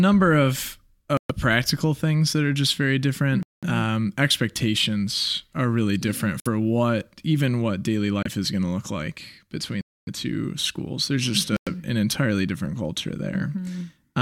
number of of practical things that are just very different. Mm-hmm. Um, expectations are really different for what even what daily life is going to look like between the two schools. There's just a, mm-hmm. an entirely different culture there. Mm-hmm.